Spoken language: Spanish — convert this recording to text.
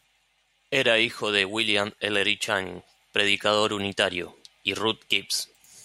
Era hijo de William Ellery Channing, predicador unitario, y Ruth Gibbs.